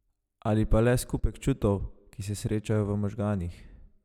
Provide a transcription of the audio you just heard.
Ali pa le skupek čutov, ki se srečajo v možganih?